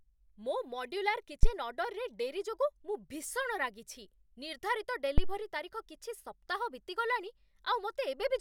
ମୋ modular kitchen ଅର୍ଡର୍‌ରେ ଡେରି ଯୋଗୁଁ ମୁଁ ଭୀଷଣ ରାଗିଛି। ନିର୍ଦ୍ଧାରିତ ଡେଲିଭରି ତାରିଖ କିଛି ସପ୍ତାହ ବିତିଗଲାଣି, ଆଉ ମୋତେ ଏବେବି